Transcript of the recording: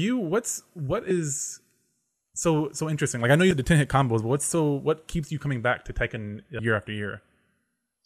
you, what's what is so so interesting? Like I know you said the ten hit combos, but what's so what keeps you coming back to Tekken uh, year after year?